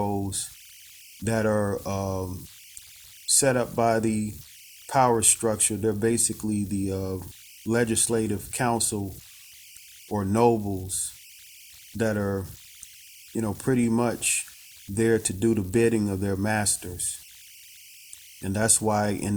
Negroes that are um, set up by the power structure, they're basically the uh, legislative council or nobles that are, you know, pretty much there to do the bidding of their masters. And that's why in